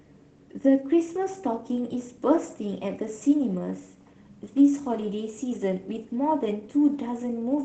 the Christmas stocking is bursting at the cinemas this holiday season with more than two dozen